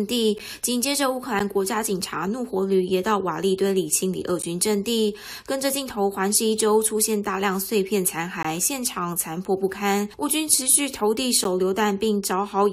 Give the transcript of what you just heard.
地，紧接着乌克兰国家警察怒火旅也到瓦砾堆里清理俄军阵地。跟着镜头环视一周，出现大量碎片残骸，现场残破不堪。乌军持续投递手榴弹，并找好